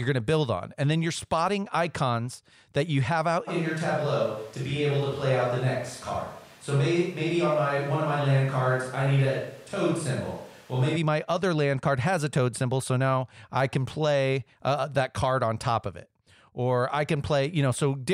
going to build on. And then you're spotting icons that you have out in your tableau to be able to play out the next card. So may, maybe on my one of my land cards, I need a toad symbol. Well, maybe my other land card has a toad symbol, so now I can play uh, that card on top of it. Or I can play, you know, so